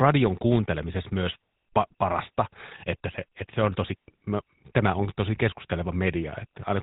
radion kuuntelemisessa myös pa- parasta, että se, että se on tosi, mä, tämä on tosi keskusteleva media, että aina